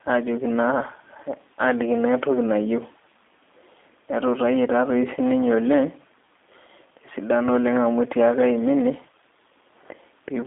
aliki na entoki nayieu aliki nai sinye oleng esidano amu eima ine pepuku